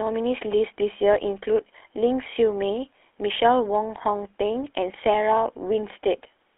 nominees' list this year include Ling Siew May Michael Wong Hong Teng and Sarah Winstedt